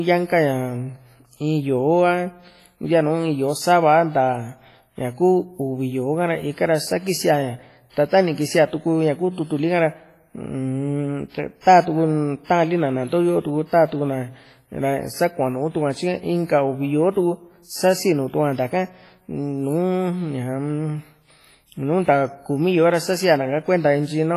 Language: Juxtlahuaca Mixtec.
yanka ña in yó´o yanu in yó´o sava ntaa ñakú uvi yó´o ka´ra ika´ra sá kísia ña tata ni kisiatuku ña kuu tutulika ra uu-m tatuku ta´an lina ná into yo taatukuna ra sakuanotuku´a tyityika inka uvi yó´o tuku sa sinu ña ntaka nùù ña mm nunta Kimi yó´o ra sa síana ka kuenta ntyi nahua